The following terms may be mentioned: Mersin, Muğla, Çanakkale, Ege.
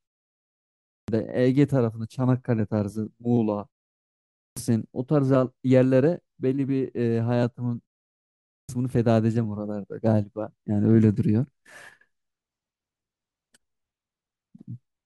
de Ege tarafını Çanakkale tarzı, Muğla, Mersin o tarz al- yerlere belli bir e, hayatımın kısmını feda edeceğim oralarda galiba. Yani öyle duruyor.